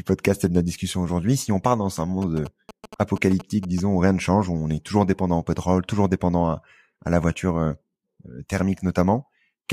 podcast et de la discussion aujourd'hui. Si on part dans un monde euh, apocalyptique, disons, où rien ne change, où on est toujours dépendant au pétrole, toujours dépendant à, la voiture euh, thermique notamment,